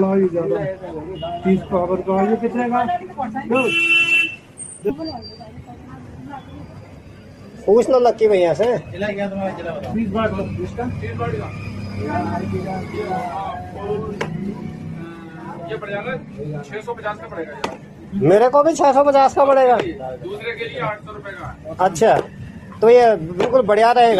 है ये ज़्यादा तीस पावर का ये कितने का पूछ लो लक्की भैया से ये पड़ जाएगा छः सौ पचास का पड़ेगा मेरे को भी छः सौ पचास का पड़ेगा दूसरे के लिए आठ सौ रुपये का अच्छा तो ये बिल्कुल बढ़िया रहेगा